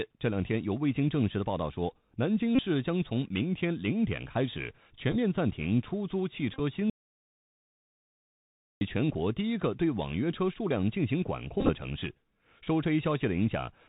这两天有未经证实的报道说，南京市将从明天零点开始全面暂停出租汽车新为全国第一个对网约车数量进行管控的城市。受这一消息的影响，